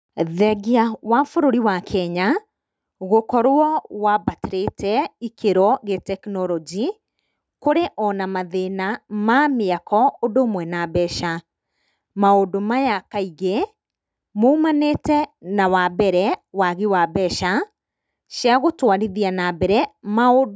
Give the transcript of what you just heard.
Thengia wa bũrũri wa Kenya gũkorwo wambatĩrĩte ikĩro gĩtekinoronjĩ, kũrĩ na mathĩna ma mĩako ũndũ ũmwe na mbeca. Maũndũ maya kaingĩ maumanĩte na wambere waagi wa mbeca cia gũtwarithia na mbere maũndũ